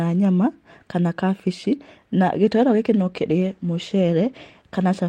nyama, kana kabici, na gĩtoero gĩkĩ no kĩrĩe mũcere, kana